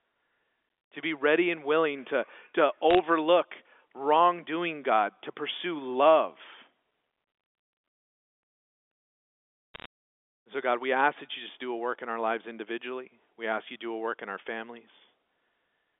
To be ready and willing to, to overlook wrongdoing, God, to pursue love. So, God, we ask that you just do a work in our lives individually. We ask you do a work in our families,